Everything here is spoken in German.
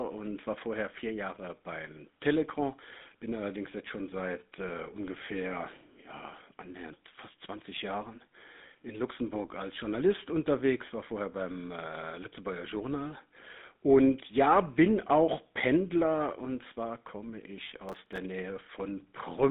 und war vorher vier Jahre beim Telegram. Bin allerdings jetzt schon seit äh, ungefähr ja, annähernd fast 20 Jahren in Luxemburg als Journalist unterwegs, war vorher beim äh, Lützeburger Journal und ja, bin auch Pendler und zwar komme ich aus der Nähe von Prüm.